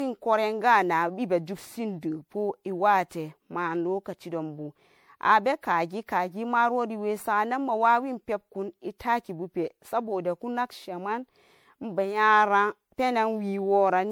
koren kana ibe jumsin dim poo iwate ma lokacin don bo abe kagi kagi marori sa'annan mawawin pepkun itakibupe saboda kunag sheman ibenyara penan wiworan